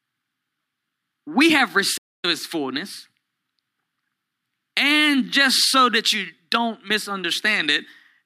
We have received of his fullness. And just so that you don't misunderstand it,